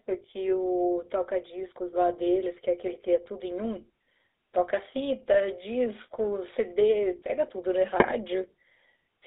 que o toca-discos lá deles, que é aquele que é tudo em um, toca fita, disco, CD, pega tudo, né? Rádio.